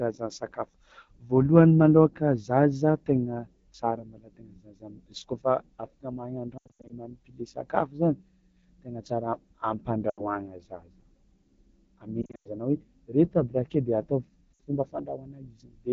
karazan'ny sakafo, voalohany malôha ka zaza tegna tsara mala tegna zaza izy kôfa afaka mahay an-dragno mahay manipule sakafo zany, tegna tsara ampandrahoana zaza, amegna azy anao hoe reto avy raha akeo de ataovy fomba fandrahoana izy de